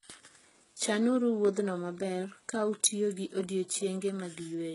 Chanuru wuodhno maber, ka utiyo gi odiechienge mag yweyo.